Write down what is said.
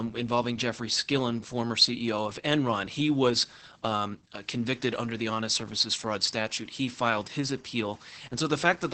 involving Jeffrey Skilling former CEO of Enron he was um, uh, convicted under the honest services fraud statute. He filed his appeal. And so the fact that